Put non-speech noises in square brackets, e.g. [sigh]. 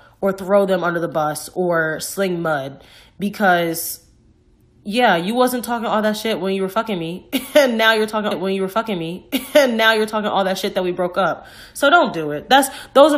or throw them under the bus or sling mud because yeah, you wasn't talking all that shit when you were fucking me, [laughs] and now you're talking all that shit that we broke up. So don't do it. That's those are